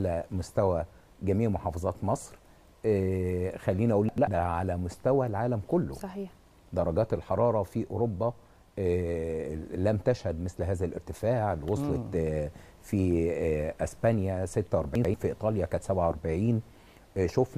على مستوى جميع محافظات مصر خلينا اقول لا ده على مستوى العالم كله صحيح درجات الحراره في اوروبا آه، لم تشهد مثل هذا الارتفاع وصلت آه، في آه، اسبانيا 46 في ايطاليا كانت 47 شفنا